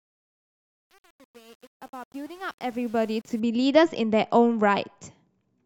at the end of the day it's about building up everybody to be leaders in their own right